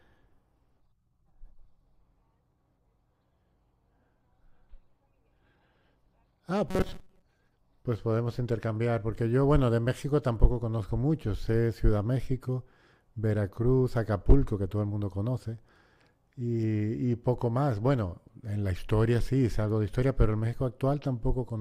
Ah, pues Pues podemos intercambiar, porque yo, bueno, de México tampoco conozco mucho. Sé Ciudad México, Veracruz, Acapulco, que todo el mundo conoce, y, y poco más. Bueno, en la historia sí, sé algo de historia, pero el México actual tampoco